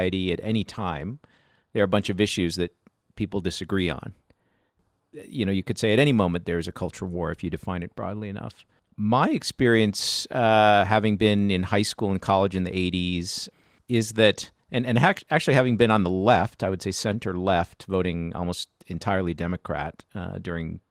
at any time, there are a bunch of issues that people disagree on. You know, you could say at any moment there's a culture war if you define it broadly enough. My experience, uh, having been in high school and college in the 80s, is that, and, and ha- actually having been on the left, I would say center left, voting almost entirely Democrat uh, during,